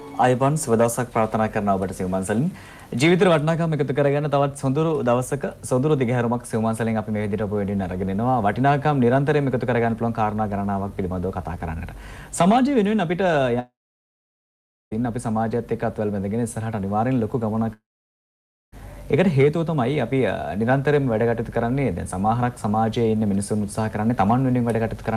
අයබන් සුබ දවසක් ප්‍රාර්ථනා කරනවා ඔබට සිව්මන්සලින්. ජීවිතේ වටිනාකම් එකතු කරගන්න තවත් සොඳුරු දවසක සොඳුරු දිගහැරුමක් සිව්මන්සලින් අපි මේ විදිහට ඔබ වෙනුවෙන් අරගෙන එනවා. වටිනාකම් නිරන්තරයෙන් එකතු කරගන්න පුළුවන් කාරණා ගණනාවක් පිළිබඳව කතා කරන්නට. සමාජය වෙනුවෙන් අපිට අපි සමාජයත් එක්ක අත්වල බැඳගෙන ඉස්සරහට අනිවාර්යෙන් ලොකු ගමනක් ඒකට හේතුව තමයි අපි නිරන්තරයෙන් වැඩ කටයුතු කරන්නේ දැන් සමහරක් සමාජයේ ඉන්න මිනිසුන් උත්සාහ කරන්නේ Taman වෙනුවෙන් වැඩ කටයුතු